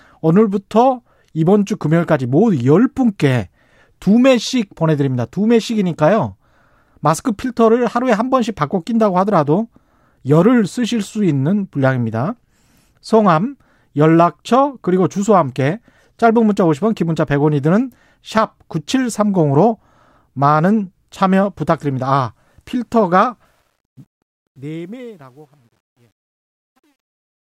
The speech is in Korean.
오늘부터 이번 주 금요일까지 모두 10분께 두 매씩 보내드립니다. 두 매씩이니까요. 마스크 필터를 하루에 한 번씩 바꿔 낀다고 하더라도 열을 쓰실 수 있는 분량입니다. 성함, 연락처, 그리고 주소와 함께 짧은 문자 50원, 긴 문자 100원이 드는 샵 9730으로 많은 참여 부탁드립니다. 아, 필터가 4매라고 합니다. 예. 8일 쓸 수